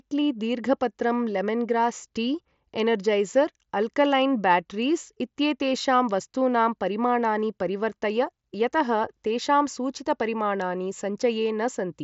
Tetley दीर्घपत्रं lemongrass tea Energizer alkaline batteries इत्येतेषां वस्तूनां परिमाणानि परिवर्तय यतः तेषां सूचितपरिमाणानि सञ्चये न सन्ति।